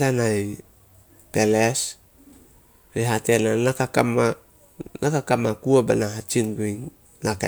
dai nai peles. Ri hate na ka kama- na ka kama kuo be na hatsin guin naka